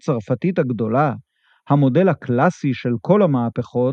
הצרפתית הגדולה, המודל הקלאסי של כל המהפכות,